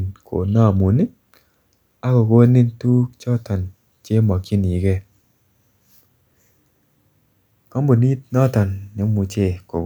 konomun ak kogonin tuguk choton che mokyingee. Kompunit noton nemuche